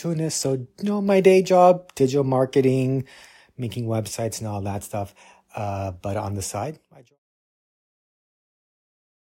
cartoonist. So, you know, my day job, digital marketing, making websites and all that stuff. Uh, but on the side, I draw comics and specifically Franky